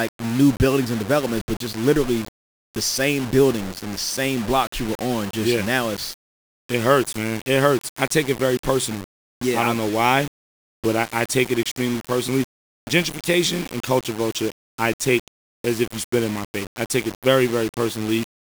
like new buildings and developments, but just literally the same buildings and the same blocks you were on. Just yeah. now, it's it hurts, man. It hurts. I take it very personal. Yeah, I don't know why, but I, I take it extremely personally. Gentrification and culture vulture, I take as if you spit in my face. I take it very, very personally